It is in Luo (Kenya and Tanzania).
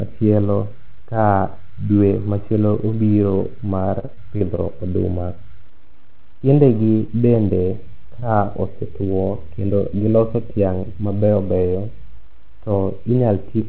machielo ka dwe machielo obiro mar pidho oduma. Tiendegi bende ka osetuwo kendo giloso tieng' mabeyo beyo, to inyalo ti